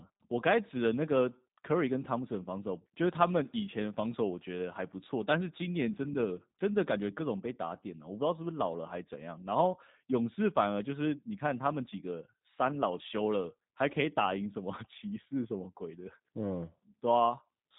我刚才指的那个。Curry 跟汤普森防守，就是他们以前防守，我觉得还不错。但是今年真的真的感觉各种被打点了，我不知道是不是老了还是怎样。然后勇士反而就是，你看他们几个三老休了，还可以打赢什么骑士什么鬼的。嗯，对啊。所